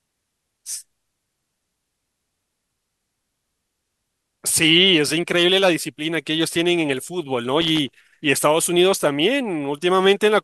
Sí, es increíble la disciplina que ellos tienen en el fútbol, ¿no? Y, y Estados Unidos también, últimamente en la